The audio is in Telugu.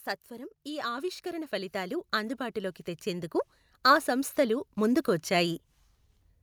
సత్వరం ఈ ఆవిష్కరణ ఫలితాలు అందుబాటులోకి తెచ్చేందుకు ఆ సంస్థలు ముందుకువచ్చాయి.